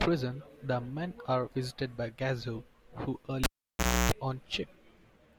prison, the men are visited by Gazoo, who earlier on Chip.